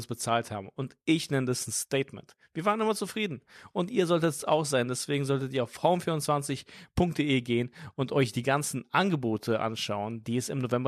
bezahlt haben. Und ich nenne das ein Statement. Wir waren immer zufrieden. Und ihr solltet es auch sein. Deswegen solltet ihr auf home24.de gehen und euch die ganzen Angebote anschauen, die es im November